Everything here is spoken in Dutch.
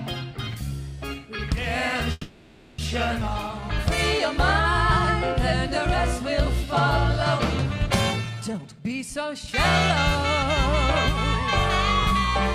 Redemption song. Free your mind and